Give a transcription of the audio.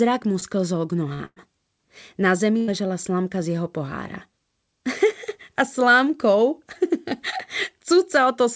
Zrak mu sklzol k nohám. Na zemi ležela slamka z jeho pohára. A slámkou? Cúca o to